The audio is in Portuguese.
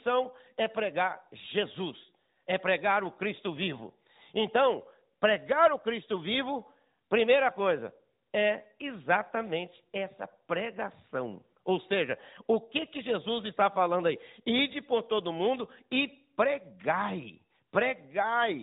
missão é pregar Jesus, é pregar o Cristo vivo. Então, pregar o Cristo vivo, primeira coisa, é exatamente essa pregação. Ou seja, o que, que Jesus está falando aí? Ide por todo mundo e pregai. Pregai.